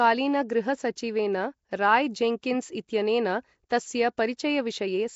तत्कालीनगृहसचिवेन Roy Jenkins इत्यनेन तस्य परिचयविषये